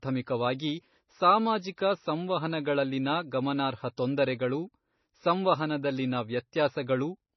ಪ್ರಾಥಮಿಕವಾಗಿ ಸಾಮಾಜಿಕ ಸಂವಹನಗಳಲ್ಲಿನ ಗಮನಾರ್ಹ ತೊಂದರೆಗಳು, ಸಂವಹನದಲ್ಲಿನ ವ್ಯತ್ಯಾಸಗಳು